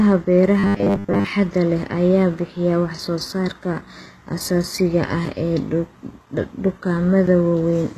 beeraha ee baaxadda leh ayaa bixiya wax soo saarka aasaasiga ah ee dukaamada waaweyn.